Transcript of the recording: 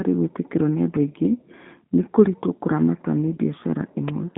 gwĩtĩkĩrũo nĩ andũ aingĩ, kũritũ kũramata nĩ biacara imwe.